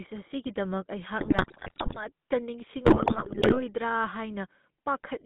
ꯑꯁꯤꯒꯤꯗꯃꯛ ꯑꯩꯍꯥꯛꯅ ꯑꯃꯠꯇ ꯅꯤꯡꯁꯤꯡꯕ ꯉꯝꯂꯔꯣꯏꯗ꯭ꯔꯥ ꯍꯥꯏꯅ ꯄꯥꯈꯠꯂꯤ